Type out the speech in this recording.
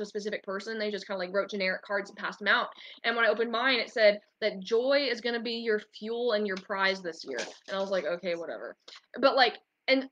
a specific person they just kind of like wrote generic cards and passed them out and when i opened mine it said that joy is going to be your fuel and your prize this year and i was like okay whatever but like and